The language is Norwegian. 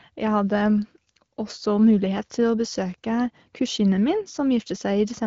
Jeg hadde også mulighet til å besøke kusinen min, som giftet seg i